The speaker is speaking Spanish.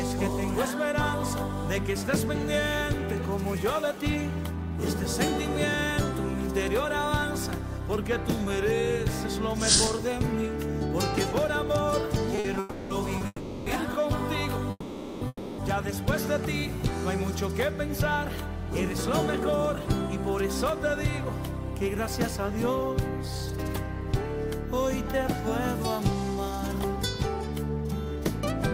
que tengo esperanza de que estés pendiente como yo de ti. Este sentimiento interior avanza porque tú mereces lo mejor de mí. Porque por amor quiero vivir con ya después de ti no hay mucho que pensar, eres lo mejor y por eso te digo que gracias a Dios hoy te puedo amar.